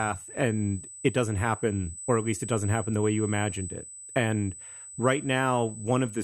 path and it doesn't happen, or at least it doesn't happen the way you imagined it. And right now, one of the